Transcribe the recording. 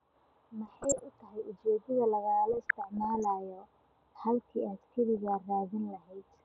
Maxay tahay ujeedada lagaaga isticmaalo halkii aad kaligaa raadin lahayd